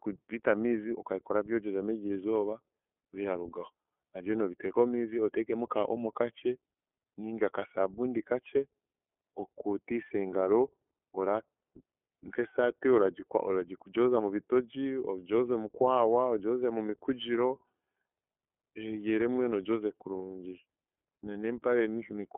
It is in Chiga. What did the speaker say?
kubita mu miizi okahika orabogyezamu ery'izooba birarugaho, naabyo nabiteeka omu miizi oteekamu ka omo kakye ninga ka sabundi kakye, okuutiise engaro ora- nk'esati oragikwa oragyoza mu bitoogi, ogyoze mukwahwa, ogyoze mu mikugiro, eyere mbwenu ogyoze kurungi na n'empare mishu